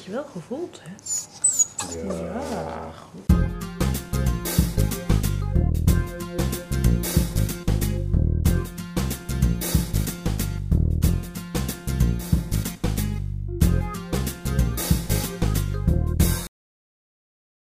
je wel gevoeld hè. Ja, ja goed.